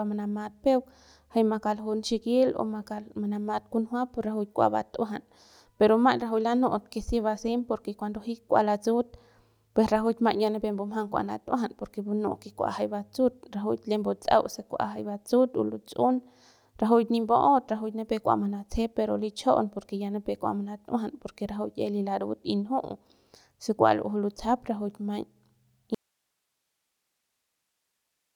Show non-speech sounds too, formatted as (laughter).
manamat peuk jay ma kaljun xikil o mana ka manamat kunjua pu rajuik (noise) kua bat'uajan (noise) pero maiñ rajuik lanu'ut que si basem porque cuando jiuk kua latsu'ut pus rajuik ya maiñ nipep mbumjang kua natuajan porque rajuik nju'u kua jay butsu'ut y rajuik maiñ tsa'au se kua jay batsu'ut o lutsu'un rajuik nip mba'aut rajuik nipep kua manatsejep pero lichajaun porque ya nipep kua manat'ujana porque rajuik es li larut y nju'u se kua lujux lutsajap rajuik maiñ